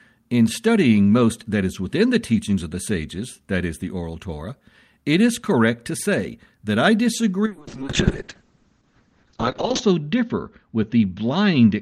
in studying most that is within the teachings of the sages, that is, the oral Torah, it is correct to say that I disagree with much of it. I also differ with the blind